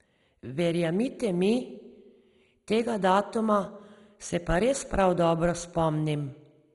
Verjemite mi, tega datuma se pa res prav dobro spomnim.